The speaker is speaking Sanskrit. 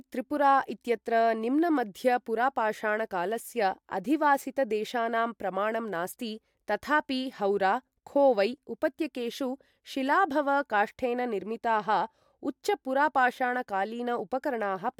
त्रिपुरा इत्यत्र निम्न मध्य पुरापाषाण कालस्य अधिवासितदेशानां प्रमाणं नास्ति, तथापि हौरा खोवै उपत्यकेषु शिलाभव काष्ठेन निर्मिताः उच्च पुरापाषाणकालीन उपकरणाः